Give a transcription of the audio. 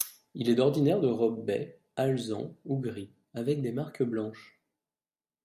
Il est d'ordinaire de robe bai, alezan, ou gris, avec des marques blanches.